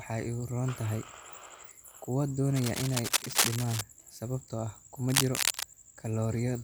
waxa ay u roon tahay kuwa doonaya in ay is dhimaan sababtoo ah kuma jiraan kalooriyo